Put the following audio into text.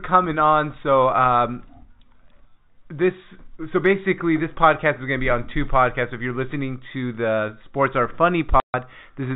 coming on. So, um, this so basically this podcast is going to be on two podcasts if you're listening to the sports are funny pod this is